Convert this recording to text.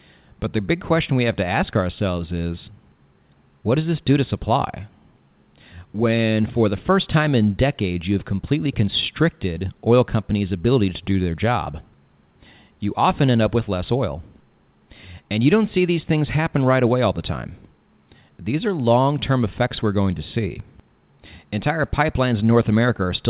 But the big question we have to ask ourselves is what does this do to supply? When, for the first time in decades, you have completely constricted oil companies' ability to do their job, you often end up with less oil. And you don't see these things happen right away all the time. These are long term effects we're going to see. Entire pipelines in North America are still